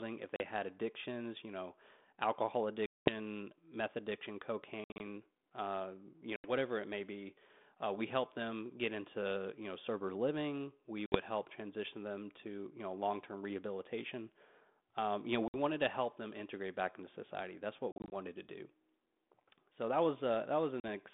if they had addictions, you know alcohol addiction, meth addiction, cocaine, uh, you know whatever it may be. Uh, we help them get into you know sober living. We would help transition them to you know long term rehabilitation. Um, you know, we wanted to help them integrate back into society. That's what we wanted to do. So that was uh, that was an exciting